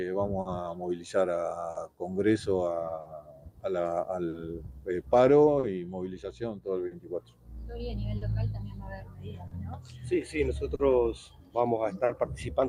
eh, vamos a movilizar a Congreso, al paro y movilización todo el 24 y a nivel local también va a haber medidas, ¿no? Sí, sí, nosotros vamos a estar participando